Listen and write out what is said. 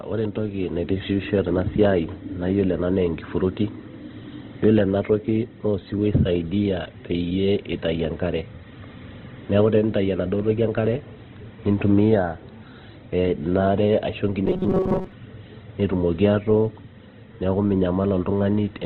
ore entoki naitishipisho tena siai naa yiolo ena naa enkifuruti yiolo enatoki naa osiwuo oisaidia peyie itai enkare neeku tenitai enaduo toki enkare nintumia ina are aisho iinkineji inonok netumoki atook neeku minyamal oltung'ani